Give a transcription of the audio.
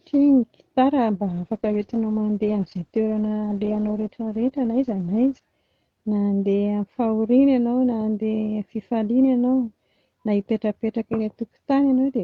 satria ny gitara mba afaka hoentinao mandeha amin'izay toerana alehanao rehetrarehetra na aiza na aiza na handeha amin'ny fahoriana ianao, na handeha amin'ny fifaliana ianao na hipetrapetraka eny an-tokotany ianao dia